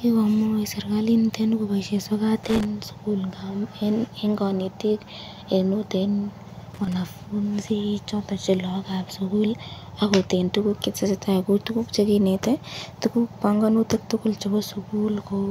Kikomuch sieekalit niteni koboisyen sokat eng sukul, eng kanetik ,akot eng wanafunzi akot eng tukuk chetesetai akot tukuk chekinete, panganutik tukul chebo sukul kou